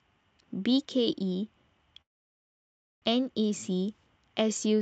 B K E N A C S U